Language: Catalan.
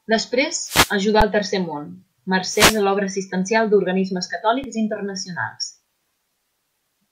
Després ajudà al Tercer Món mercès a l'obra assistencial d'organismes catòlics internacionals.